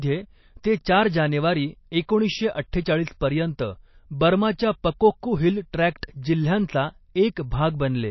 मध्ये, ते चार जानेवारी एकोणीसशे अठ्ठेचाळीस पर्यंत बर्माच्या पकोक्कू हिल ट्रॅक्ट जिल्ह्यांचा एक भाग बनले.